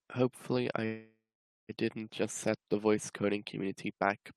Hopefully I didn't just set the voice coding community back